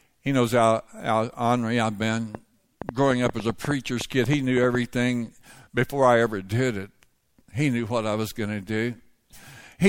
He knows how, how ornery I've been. Growing up as a preacher's kid, he knew everything before I ever did it. He knew what I was going to do. He